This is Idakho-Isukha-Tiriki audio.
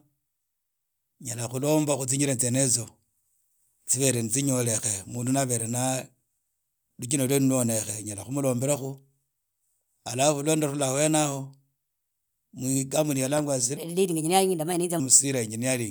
nayala khulomba khu tsinjina tsyene itsyo tsibere ni tsinyolekhe mundu na ruchina rwene nyala khumlombela khu alafu lwa ndarula hene aho mu kambuni ya balanga engineering ndanmanya ninzia mu engineering